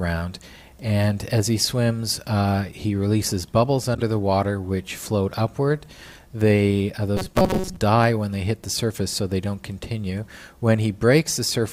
around and as he swims, uh, he releases bubbles under the water which float upward. They, uh, those bubbles die when they hit the surface, so they don't continue. When he breaks the surface,